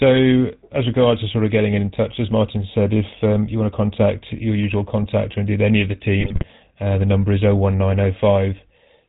So, as regards to sort of getting in touch, as Martin said, if um, you want to contact your usual contact or indeed any of the team, uh, the number is 01905